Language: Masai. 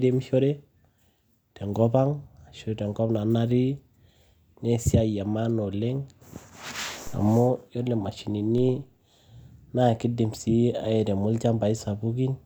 airemishore tenkop ang ashu tenkop nanu natii nee esiai e maana oleng amu yiolo imashinini naa kidim sii airemo ilchambai sapukin